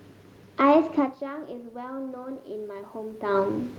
Ice Kachang is well known in my hometown